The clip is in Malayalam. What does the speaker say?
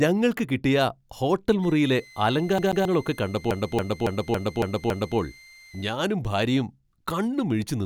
ഞങ്ങൾക്ക് കിട്ടിയ ഹോട്ടൽ മുറിയിലെ അലങ്കാരങ്ങൾ ഒക്കെ കണ്ടപ്പോൾ ഞാനും ഭാര്യയും കണ്ണും മിഴിച്ച്